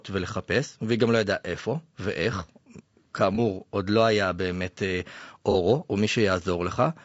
ולחפש, והיא גם לא ידעה איפה ואיך. כאמור, עוד לא היה באמת אורו, או מי שיעזור לך.